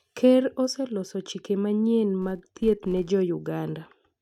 Ker oseloso chike manyien mag thieth ne jouganda.